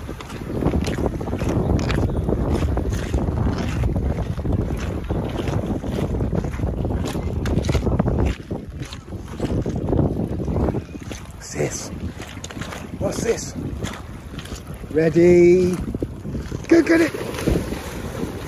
What's this? What's this? Ready? Go get it!